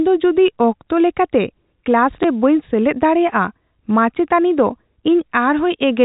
ᱫᱚ ᱡᱩᱫᱤ ᱚᱠᱛᱚ ᱞᱮᱠᱟᱛᱮ ᱠᱞᱟᱥ ᱨᱮ ᱵᱟᱹᱧ ᱥᱮᱞᱮᱫ ᱫᱟᱲᱮᱭᱟᱜᱼᱟ, ᱢᱟᱪᱮᱫᱟᱹᱱᱤ ᱫᱚ ᱤᱧ ᱟᱨᱦᱚᱸᱭ